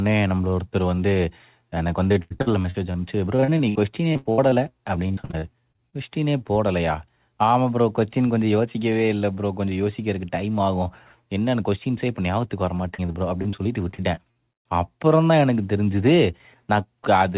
நம்மள ஒருத்தர் வந்து எனக்கு வந்து ட்விட்டரில் மெசேஜ் அனுப்பிச்சு ப்ரோ என்ன நீ கொஸ்டினே போடலை அப்படின்னு சொன்னார் கொஸ்டினே போடலையா ஆமாம் ப்ரோ கொஸ்டின் கொஞ்சம் யோசிக்கவே இல்லை ப்ரோ கொஞ்சம் யோசிக்கிறதுக்கு டைம் ஆகும் என்னென்ன கொஸ்டின்ஸே இப்போ ஞாபகத்துக்கு வர மாட்டேங்குது ப்ரோ அப்படின்னு சொல்லிட்டு விட்டுட்டேன் அப்புறம் தான் எனக்கு தெரிஞ்சுது நான் அது